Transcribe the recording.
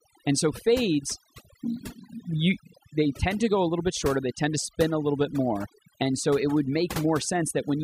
And so fades, you they tend to go a little bit shorter. They tend to spin a little bit more, and so it would make more sense that when